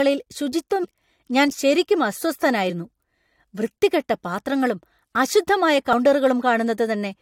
ശുചിത്വമില്ലാത്തതിൽ ഞാൻ ശരിക്കും അസ്വസ്ഥനായിരുന്നു. വൃത്തികെട്ട പാത്രങ്ങളും അശുദ്ധമായ കൗണ്ടറുകളും കാണുന്നത് തന്നെ